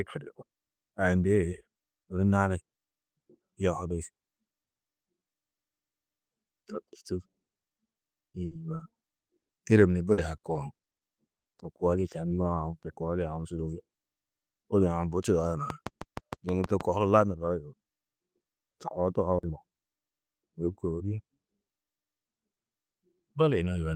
karayindi ni yunu naani yohudi, to tûrtu îlim ni budi hakuo. To koo di tani aũ to koo di aũ yunu de kohuru lanurdo yugó. To koo tohoo budi yina yibenar